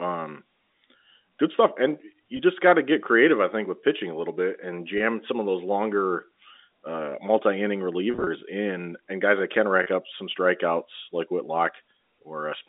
um, good stuff. And you just got to get creative, I think, with pitching a little bit and jam some of those longer uh, multi-inning relievers in and guys that can rack up some strikeouts like Whitlock or uh,